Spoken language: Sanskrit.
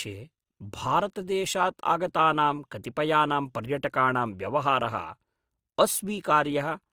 भारतदेशात् आगतानां कतिपयानां पर्यटकाणां व्यवहारः अस्वीकार्यः